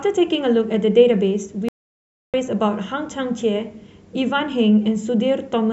taking a look at the database we stories about Hang Chang Chieh Ivan Heng and Sudhir Thomas